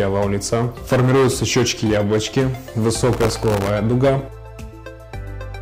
овал лица, формируются щечки и облачки, высокая скуловая дуга,